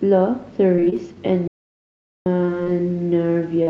Le Therese and Manervia